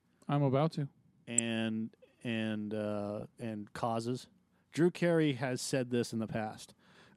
I'm about to. and and uh, and causes? Drew Carey has said this in the past.